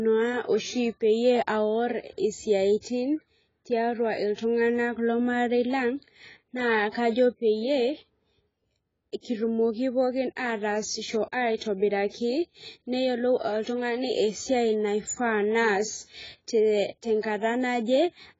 naa oshi naa peyie aaor isiatin tiatua ormarei lang naa kajo peyie kitumoki poookin ataasisho aitobiraki neyiolou oltung'ani esiai naifaa naas tenkata naje